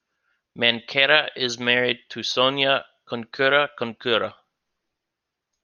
Mancera is married to Sonia Corcuera Corcuera.